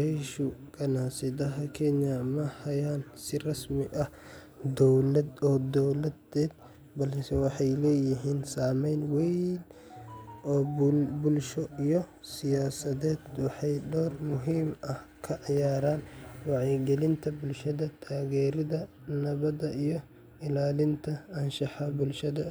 kaniisadaha Kenya ma hayaan xil rasmi ah oo dowladeed, balse waxay leeyihiin saameyn weyn oo bulsho iyo siyaasadeed. Waxay door muhiim ah ka ciyaaraan wacyigelinta bulshada, taageeridda nabadda, iyo ilaalinta anshaxa bulshada.